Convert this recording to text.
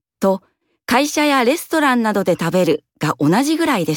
と会社やレストランなどで食べるが同じぐらいで